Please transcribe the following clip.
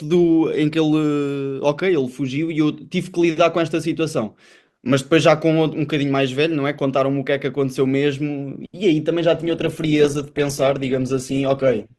do em que ele, ok, ele fugiu e eu tive que lidar com esta situação. Mas depois já com outro- um bocadinho mais velho, não é? Contaram-me o que é que aconteceu mesmo. E aí também já tinha outra frieza de pensar, digamos assim, ok,